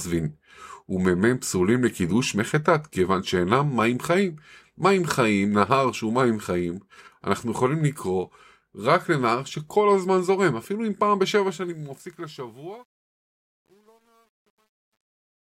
ומ"מ פסולים לקידוש מי חטאת, כיוון שאינם מים חיים, מים חיים, נהר שהוא מים חיים, אנחנו יכולים לקרוא רק לנהר שכל הזמן זורם, אפילו אם פעם בשבע שנים הוא מפסיק לשבוע, הוא לא נהר של מים חיים.